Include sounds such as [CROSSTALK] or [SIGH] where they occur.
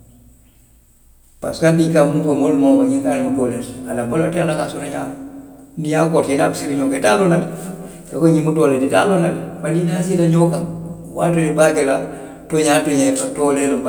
laparisiko i ka miŋ fo moolu [UNINTELLIGIBLE] niw i ye a korosi, i niŋ a be siiriŋ ňoŋ kaŋ, ite a loŋ na, soko xiŋ mu toolee le ti, ite a loŋ na. Bari niŋ i niŋ a siita ňoo kaŋ, wo waatoo i be a je la, tooňaa tooňaa toolee loŋ,